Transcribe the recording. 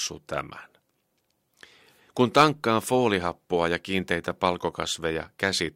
tämän. Kun tankkaan foolihappoa ja kiinteitä palkokasveja käsitteenä